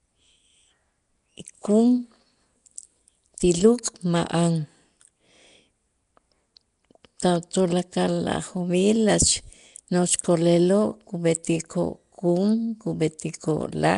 y kum ti luk ma'an ta' tulakal a' job'i lach nojoch ko'leloo' kub'etikoo' kum, kub'etikoo' lak,